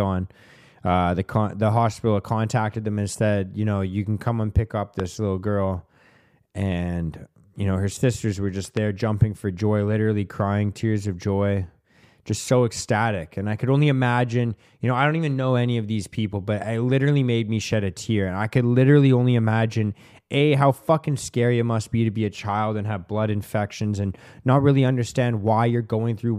uh, the con- the hospital contacted them and said you know you can come and pick up this little girl and you know her sisters were just there jumping for joy literally crying tears of joy just so ecstatic. And I could only imagine, you know, I don't even know any of these people, but it literally made me shed a tear. And I could literally only imagine A, how fucking scary it must be to be a child and have blood infections and not really understand why you're going through